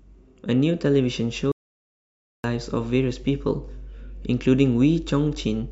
A New television Show Lives of various People including Wee Chong Jin